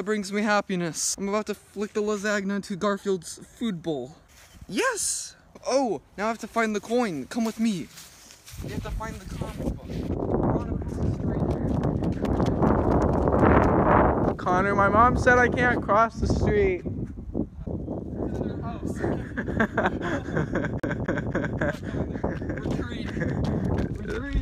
brings me happiness. I'm about to flick the lasagna into Garfield's food bowl. Yes! Oh, now I have to find the coin. Come with me. You have to find the comic book. Connor, my mom said I can't cross the street.